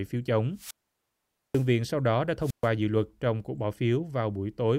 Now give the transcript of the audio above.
phiếu chống. viện sau đó đã thông dự luật trong cuộc bỏ phiếu vào buổi tối